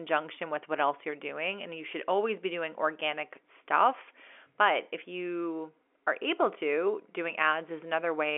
conjunction with what else you're doing, and you should always be doing organic stuff. But if you are able to, doing ads is another way